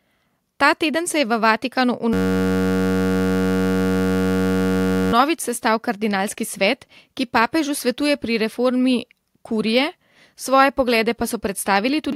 Ta teden se je v Vatikanu vnovič sestal kardinalski svet, ki papežu svetuje pri reformi kurije, svoje poglede pa so predstavili tudi širšemu kardinalskemu zboru na